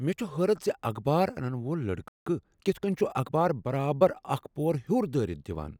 مےٚ چُھ حیرت زِ اخبار انن وول لڑکہٕ کتھہٕ كٕنۍ چھُ اخبار برابر اکھ پور ہیوٚر دٲرِتھ دِوان ۔